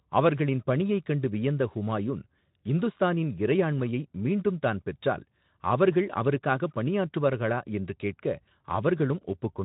அவர்களின் பணியைக் கண்டு வியந்த ஹுமாயூன், இந்துஸ்தானின் இறையாண்மையை மீண்டும் தான் பெற்றால் அவர்கள் அவருக்காக பணியாற்றுவார்களா என்று கேட்க அவர்களும்